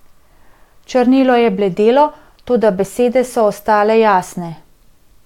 Črnilo je bledelo, toda besede so ostale jasne.